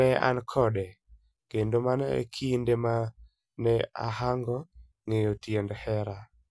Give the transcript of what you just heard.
Ne an kode, kendo mano e kinde ma ne ahango ng'eyo tiend hera.